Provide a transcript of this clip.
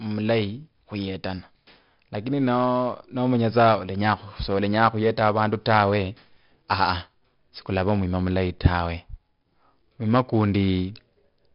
mulayi khuyetana lakini no nomenya tsa solenya khuyeta avundu tawe aa sukulava omwima mulayi tawe mwima kundi